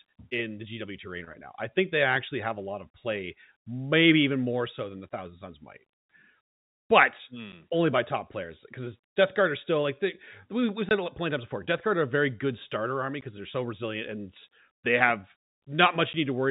in the GW terrain right now. I think they actually have a lot of play, maybe even more so than the Thousand Sons might but mm. only by top players because Death Guard are still like we we said it plenty times before. Death Guard are a very good starter army because they're so resilient and they have not much you need to worry